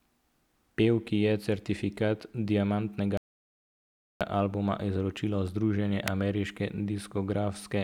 Pevki je certifikat diamantnega albuma izročilo Združenje ameriške diskografske